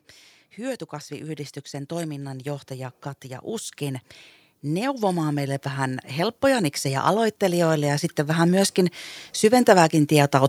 Hyötykasviyhdistyksen toiminnanjohtaja Katja Uskin neuvomaan meille vähän helppoja niksejä aloittelijoille ja sitten vähän myöskin syventävääkin tietoutta